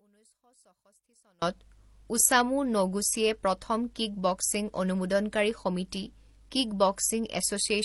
ঊনৈছ শ ছষষ্ঠি চনত ওছামু ন'গুচিয়ে প্ৰথম কিকবক্সিং অনুমোদনকাৰী সমিতি কিকবক্সিং এছ'চিয়েশ্যন